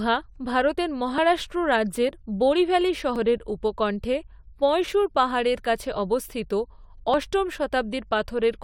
গুহা ভারতের মহারাষ্ট্র রাজ্যের বোরিভালি শহরের উপকণ্ঠে পয়ঁসুর পাহাড়ের কাছে অবস্থিত অষ্টম শতাব্দীর পাথরের